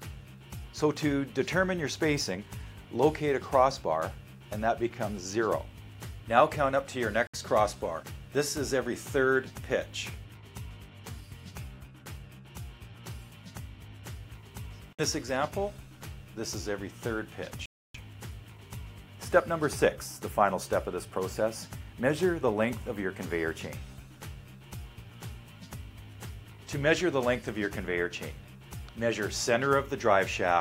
So to determine your spacing, locate a crossbar and that becomes zero. Now count up to your next crossbar. This is every third pitch. In this example, this is every third pitch. Step number six, the final step of this process, measure the length of your conveyor chain. To measure the length of your conveyor chain, measure center of the drive shaft